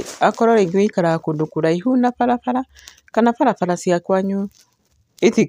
akorwo rĩngĩ wĩikaraga kũndũ kũraihu na barabara, kana barabara cia kũanyu